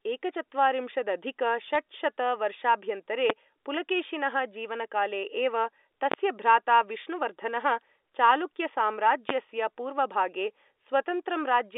एकचत्वारिम्शदधिक षट्शत वर्षाभ्यन्तरे, पुलकेशिनः जीवनकाले एव तस्य भ्राता विष्णुवर्धनः चालुक्यसाम्राज्यस्य पूर्वभागे स्वतन्त्रं राज्यम्